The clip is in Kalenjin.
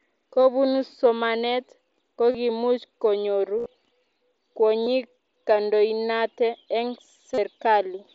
kopunu somanet kokiimuch konyoru kwonyik kantoinatee en serkalii